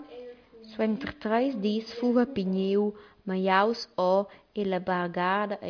Suenter treis dis fuva Pigniu magliaus ora e la bargada